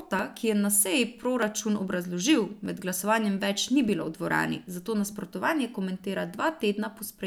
ki je na seji proračun obrazložil, med glasovanjem več ni bilo v dvorani, zato nasprotovanje komentira dva tedna po